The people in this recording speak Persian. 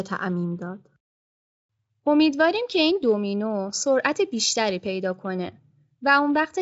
تعمیم داد امیدواریم که این دومینو سرعت بیشتری پیدا کنه و اون وقته